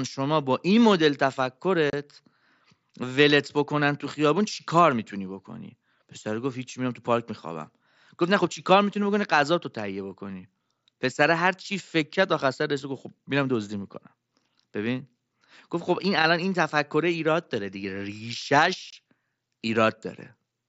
شما با این مدل تفکرت ولت بکنن تو خیابون چی کار میتونی بکنی پسر گفت هیچی میرم تو پارک میخوابم گفت نه خب چی کار میتونی بکنی غذا تو تهیه بکنی پسر هر چی فکر کرد آخر سر خب میرم دزدی میکنم ببین گفت خب این الان این تفکر ایراد داره دیگه ریشش ایراد داره